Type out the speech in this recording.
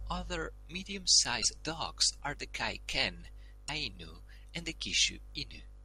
Other medium-sized dogs are the Kai Ken, Ainu and the Kishu Inu.